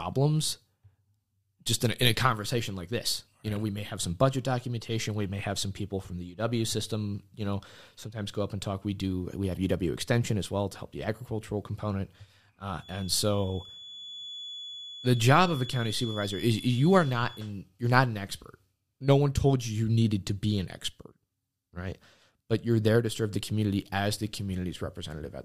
problems just in a, in a conversation like this. You know, we may have some budget documentation. We may have some people from the UW system. You know, sometimes go up and talk. We do. We have UW Extension as well to help the agricultural component, uh, and so the job of a county supervisor is you are not in you're not an expert. No one told you you needed to be an expert, right? but you're there to serve the community as the community's representative at